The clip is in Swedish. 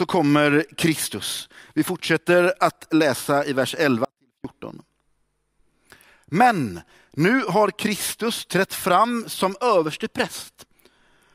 kommer Kristus. Vi fortsätter att läsa i vers 11 14. Men nu har Kristus trätt fram som överste präst